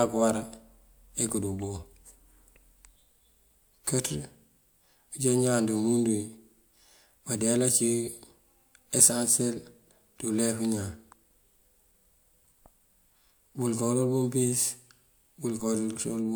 puwará ajá ñaan dí umundu wí bandeela cí esansiyel dí ulef ñaan, wul kawël bun pëyíis á wul kawël bun